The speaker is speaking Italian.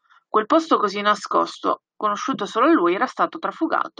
Quel posto così nascosto, conosciuto solo a lui, era stato trafugato